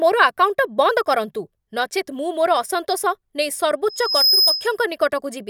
ମୋର ଆକାଉଣ୍ଟ ବନ୍ଦ କରନ୍ତୁ, ନଚେତ୍ ମୁଁ ମୋର ଅସନ୍ତୋଷ ନେଇ ସର୍ବୋଚ୍ଚ କର୍ତ୍ତୃପକ୍ଷଙ୍କ ନିକଟକୁ ଯିବି।